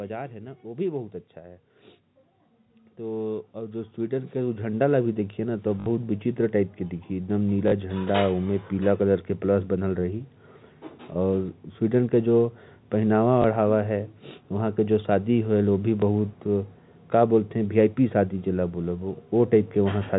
रंग